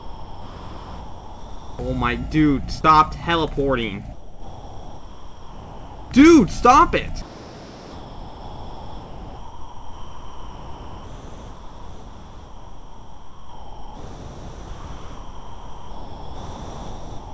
Oh my, dude, stop teleporting. Dude, stop it!